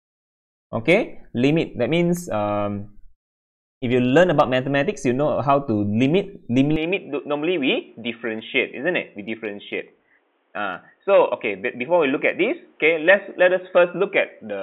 Okay, limit, that means um, if you learn about mathematics, you know how to limit, limit, limit normally we differentiate, isn't it? We differentiate. Uh, so, okay, before we look at this, okay, let's, let us first look at the